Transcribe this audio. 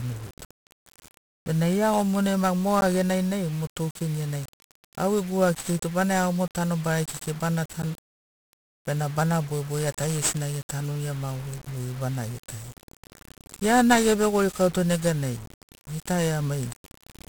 egenogoito bena iago monai ma moga genai nai mo token genai au gegu ura kekei tu bana iago mo tanobarai kekei bana tanu bena bana bogeboge iatu aigesina etanuni emagurini mogeri bana gitari iana evegorikauto neganai gita gera mai